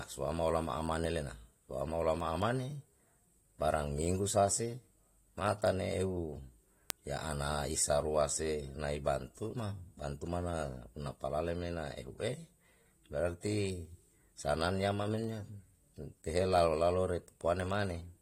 suama olama amane lena suama olama amane barang minggu sa se matane eu ya ana isa rua se nae bantu ma bantu ma na unapa lale na ehu berati sanan yaman menio mutuhe lalo lalo re tupuane mane.